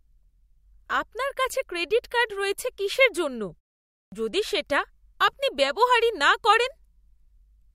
আপনার কাছে credit card রয়েছে কিসের জন্য যদি সেটা আপনি ব্যবহারই না করেন?